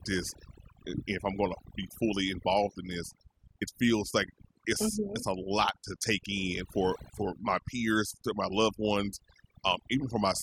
this. If I'm going to be fully involved in this, it feels like it's mm-hmm. it's a lot to take in for for my peers, for my loved ones, um, even for myself.